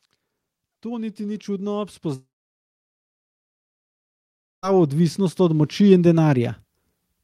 To niti ni čudno ob spoznanju, pravo odvisnost od moči in denarja.